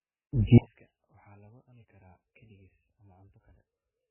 Jiiska waxaa lagu cuni karaa kaligiis ama cunto kale.